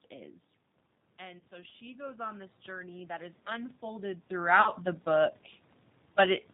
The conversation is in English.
is. And so she goes on this journey that is unfolded throughout the book, but it